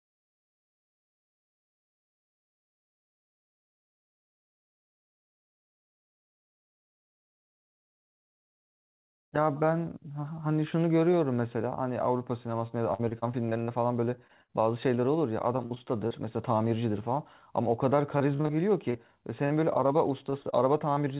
Ya ben ha- hani şunu görüyorum mesela hani Avrupa sinemasında ya da Amerikan filmlerinde falan böyle bazı şeyler olur ya adam ustadır mesela tamircidir falan ama o kadar karizma geliyor ki ve senin böyle araba ustası araba tamircisi